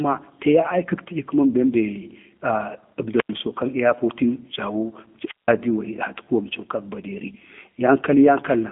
kəma, tee yaye aikak tadya kəman ben bee əbilaməinso kan eyapotəmso jaawo dii wa iidhatkwamco kak ədhak baderi, yan kal yankal na